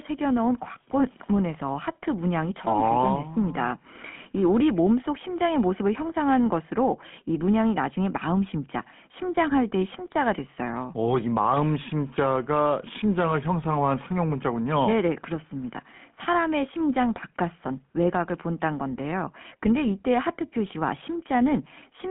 새겨 넣은 곽골문에서 하트 문양이 처음 아~ 발견됐습니다. 이 우리 몸속 심장의 모습을 형상한 것으로 이 문양이 나중에 마음 심자, 심장할 때 심자가 됐어요. 어, 이 마음 심자가 심장을 형상화한 상형 문자군요. 네, 네, 그렇습니다. 사람의 심장 밖 바깥선, 외곽을 본딴 건데요. 근데 이때 하트 표시와 심자는